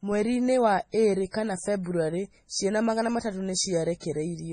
Mweri-inĩ wa ĩrĩ kana february ciana magana matatũ nĩciarekereirio